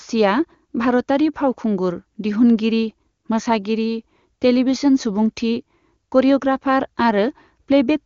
वारसीआ भारतारि फावखुंगुर, दिहुनगिरि, मोसागिरि, टेलीभिजन सुबुंथि, क'रिय'ग्राफार आरो प्लेबेक